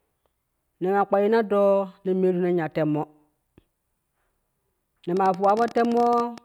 nemaa kpeiyina doo nen nen meeru nen ya temmo ne maa fowa po temmoo